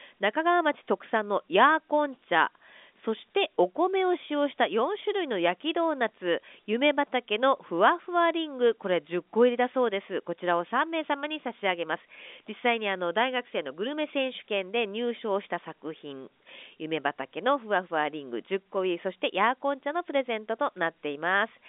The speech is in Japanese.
中川町特産のヤーコン茶そしてお米を使用した4種類の焼きドーナツ夢畑のふわふわリングこれ10個入りだそうですこちらを3名様に差し上げます実際にあの大学生のグルメ選手権で入賞した作品夢畑のふわふわリング10個入りそしてヤーコン茶のプレゼントとなっています